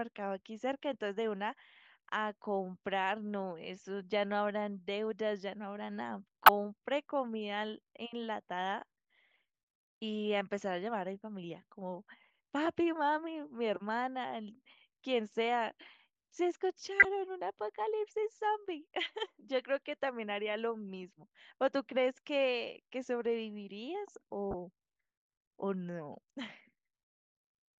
aquí cerca, entonces de una a comprar, no, eso ya no habrán deudas, ya no habrá nada. Compré comida en- enlatada y a empezar a llamar a mi familia, como papi, mami, mi hermana, el- quien sea, se escucharon un apocalipsis zombie. Yo creo que también haría lo mismo. ¿O tú crees que, que sobrevivirías o, o no?